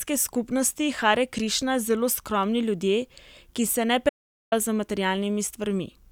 skupnosti Hare Krišna zelo skromni ljudje, ki se ne za materialnimi stvarmi.